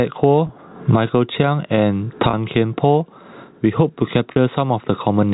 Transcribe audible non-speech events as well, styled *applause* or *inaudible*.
Kuok Michael Chiang and Tan Kian Por *noise* we hope to capture some of the common